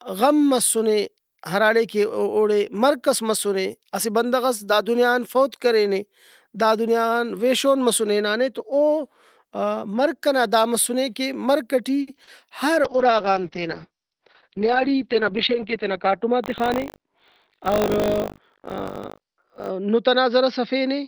غم مسُنے ہراڑے کہ او اوڑے مرک ئس مسُنے اسہ بندغس دا دنیا غان فوت کرینے دا دنیا غان وے شون مسُنے ہنانے تو او مرک ئنا دا مسُنے کہ مرک ئٹی ہر اُراغان تینا نیاڑی تینا بشینک ئے تینا کاٹما تخانے اور نُت ئنا زرس